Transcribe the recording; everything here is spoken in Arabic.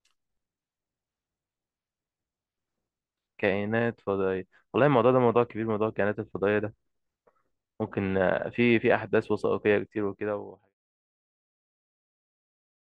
كائنات فضائية والله الموضوع ده موضوع كبير موضوع الكائنات الفضائية ده ممكن آه، في في أحداث وثائقية كتير وكده وحاجات بتكذب وحاجات إيه بتأكد